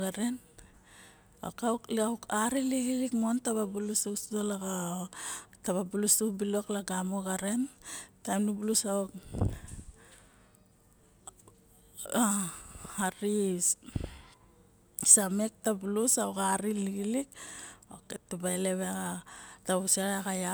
auk samek ma auk ari lixilin mon ta xuset